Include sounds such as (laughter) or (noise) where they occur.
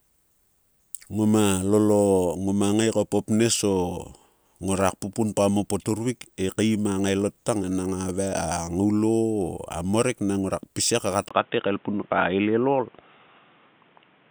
(noise) ngoma ngae ko po pnes o. ngorak pu punpa mo poturvik. ekaim a ngaelot tang enang a a ngoulo o omorek nang ngorak pis e gatgat e kaelpun ka elelol.